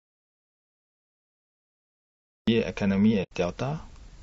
B Academy At Delta